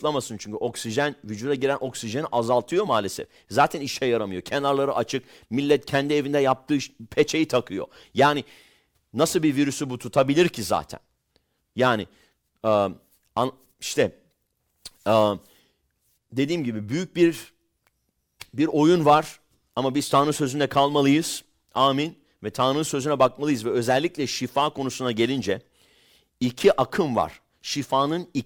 zayıflamasın. Çünkü oksijen, vücuda giren oksijeni azaltıyor maalesef. Zaten işe yaramıyor. Kenarları açık. Millet kendi evinde yaptığı peçeyi takıyor. Yani Nasıl bir virüsü bu tutabilir ki zaten? Yani işte dediğim gibi büyük bir bir oyun var ama biz Tanrı sözünde kalmalıyız. Amin. Ve Tanrı'nın sözüne bakmalıyız ve özellikle şifa konusuna gelince iki akım var. Şifanın